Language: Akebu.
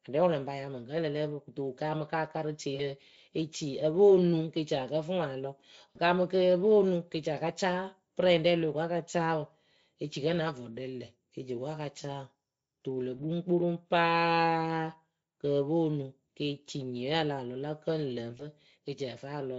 aɖɛ wɨ lɨŋ pa yaa mɨŋ kǝ́ ǝ lǝ lǝ́ǝ pɨ kɨto wɨ kaamɨ ka karɨ tieyǝ eci ǝ pɨ onuŋ kɨ eci ǝ kǝ fɨ ŋwɨ a lɔ wɨ kaamɨ kɨ ǝ pɨ onuŋ ke ci a ka caa pɨrǝŋɖɛ o loh ko a ka caa wǝ eci kǝ́ na vɔɖǝ lǝ ke ci o ko a ka caa ŋwɨ kɨto wɨ lǝ kpuŋkpuruŋ paa kɨ ǝ pɨ onuŋ ke ci nyiye a lah lɔ lǝ kǝ́ ŋ lǝ ŋ ke ci ǝ fɨ a lɔ